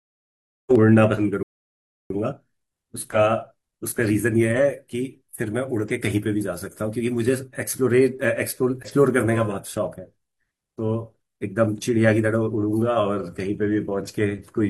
उड़ना पसंद करूंगा उसका उसका रीजन ये है कि फिर मैं उड़ के कहीं पे भी जा सकता हूँ क्योंकि मुझे एक्सप्लोरेट एक्सप्लोर एक्सप्लोर करने का बहुत शौक है तो एकदम चिड़िया की तरह उड़ूंगा और कहीं पे भी पहुंच के कोई